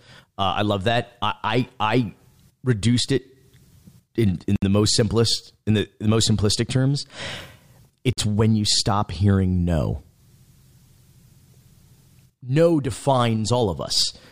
Uh, I love that. I, I, I reduced it in, in the most simplest in the, the most simplistic terms. It's when you stop hearing no know defines all of us.